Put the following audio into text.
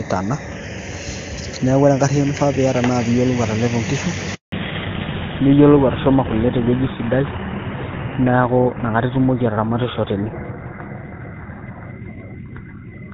tana. Neeku ore enkariano nifaa piyata naa piiyolou atalepo nkishu, niyolou atushuma kule te wueji sidai. Neeku inakata itumoki ataramatisho tene.